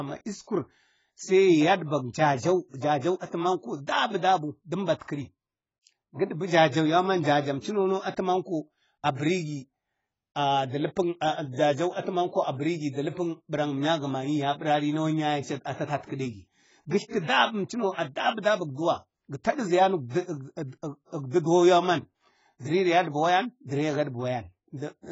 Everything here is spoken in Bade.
amma iskur sai yaɗbag jajau, jajau atəmanko dabu dabu, dəmbak amnya gəmau. Gaɗbu jajau yauman abəri gi dəlapak ah-jajau, atəman ko abragi də ləpau jajau atu mako a ɓara rigi əmnya gəmani i ənyan nawa yaye aci ata atatgədegi, gətita dəbəm chano a dabu dabu dabuk duwa, gə taɗu zayan əgda duwou yauman dərire yaɗba wayan, dəreye yaɗaba wayan.